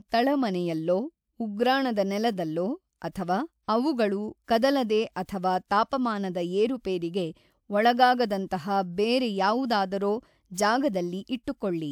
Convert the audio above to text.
ತಳಮನೆಯಲ್ಲೊ, ಉಗ್ರಾಣದ ನೆಲದಲ್ಲೊ ಅಥವಾ ಅವುಗಳು ಕದಲದೆ ಅಥವಾ ತಾಪಮಾನದ ಏರುಪೇರಿಗೆ ಒಳಗಾಗದಂತಹ ಬೇರೆ ಯಾವುದಾದರೊ ಜಾಗದಲ್ಲಿ ಇಟ್ಟುಕೊಳ್ಳಿ.